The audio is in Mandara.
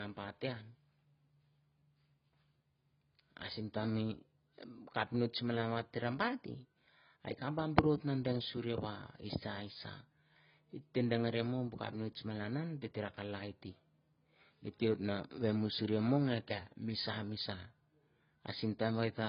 gah buh teh han, ah sim time ih capnist malan hitereh baht, hei kaph kah buruht noh dang eh shura ah hi sha, hi sha, hita dang ah reh ah buh capinist malan sha, misha, ah sim time